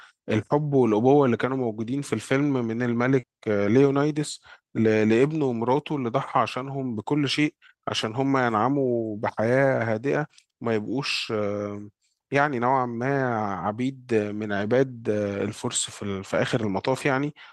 الحب والأبوة اللي كانوا موجودين في الفيلم من الملك آه، ليونايدس ل- لابنه ومراته اللي ضحى عشانهم بكل شيء عشان هم ينعموا بحياة هادئة ما يبقوش آه، يعني نوعا ما عبيد من عباد آه، الفرس في ال- في آخر المطاف يعني